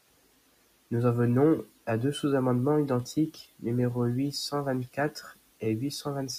Nous en venons à deux sous-amendements identiques, numéros huit cent vingt-quatre et huit cent